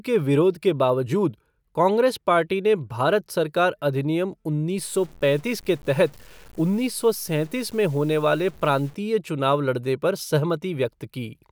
के विरोध के बावजूद, कांग्रेस पार्टी ने भारत सरकार अधिनियम उन्नीस सौ पैंतीस के तहत उन्नीस सौ सैंतीस में होने वाले प्रांतीय चुनाव लड़ने पर सहमति व्यक्त की।